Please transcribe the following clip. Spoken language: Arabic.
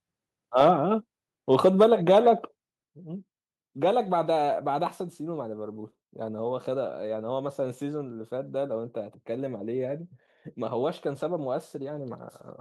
اه اه وخد بالك جالك مم. جالك بعد بعد احسن سيزون مع ليفربول يعني هو خد يعني هو مثلا السيزون اللي فات ده لو انت هتتكلم عليه يعني ما هواش كان سبب مؤثر يعني مع